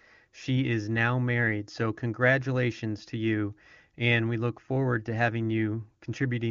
She is now married, so congratulations to you, and we look forward to having you contributing